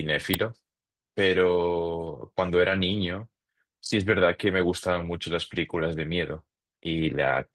cinéfilo, pero cuando era niño, sí es verdad que me gustaban mucho las películas de miedo y la